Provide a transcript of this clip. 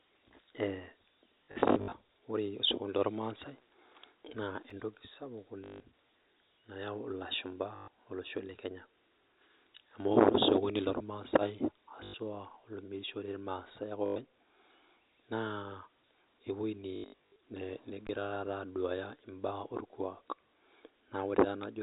Eeh eeh esipa ore osokoni lormasai naa entoki sapuk oleng' nayau ilashumba olosho le Kenya amu ore osokoni lormasai ashu aa olomirishore ilmasai oopeny naa ewuo negira taata aduaya imbaa olkuak naa ore taa tenajo